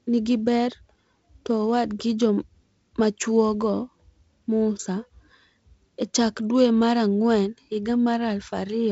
nigi ber to owad gi jomachuo go, Musa, e chak dwe mar ang'wen higa mar aluf ariyo